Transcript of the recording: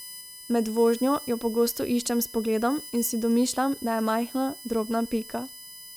Med vožnjo jo pogosto iščem s pogledom in si domišljam, da je majhna, drobna pika.